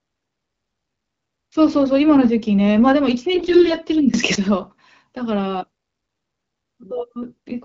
そうそうそう、今の時期ね。まあでも一年中やってるんですけど、だから、結